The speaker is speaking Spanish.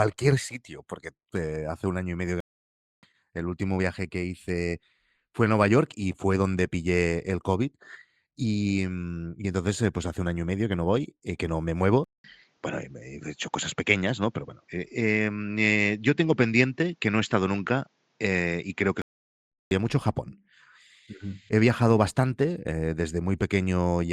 cualquier sitio, porque eh, hace un año y medio que El último viaje que hice fue a Nueva York y fue donde pillé el COVID. Y, mm, entonces, eh, pues hace un año y medio que no voy, eh, que no me muevo. Bueno, he hecho cosas pequeñas, ¿no? Pero bueno, em, yo tengo pendiente, que no he estado nunca, y creo que gustaría mucho, Japón. He viajado bastante, eh, desde muy pequeño